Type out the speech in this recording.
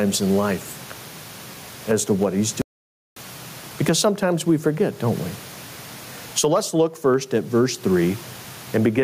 times in life as to what he's doing. Because sometimes we forget, don't we? So let's look first at verse 3 and begin